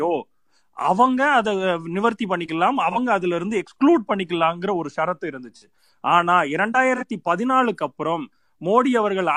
அவங்க அதை நிவர்த்தி பண்ணிக்கலாம் அவங்க அதுல இருந்து எக்ஸ்க்ளூட் பண்ணிக்கலாங்கிற ஒரு ஷரத்து இருந்துச்சு ஆனா இரண்டாயிரத்தி பதினாலுக்கு அப்புறம் மோடி அவர்கள்